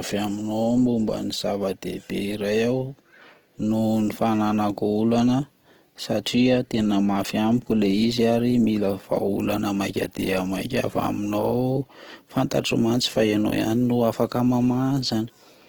avy aminao aho momban'ny zava-dehibe iray aho nohon'ny fananako olana satria tena mafy amiko le izy ary mila vahaolana maika dia maika avy aminao aho, fantatro mantsy fa ianao ihany no afaka mamaha an'izany.